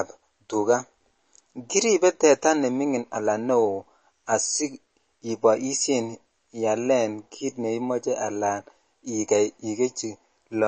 tukaa kiribe teta neming'in alaan neoo asiiboishen ialen kiit neimoje alaan ikeii ikechi